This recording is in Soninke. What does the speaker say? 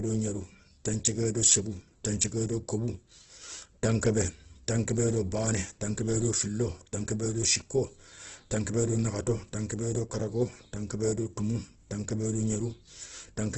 do gnérou. Tanthiégué do ségou, tanthiégué do kébou. Tankébé, tankébé do bané, tankébé do filo, tankébé do siko, tankébé do nakhato, tankébé do karago, tankébé do toumou, tankébé do gnérou, tankébé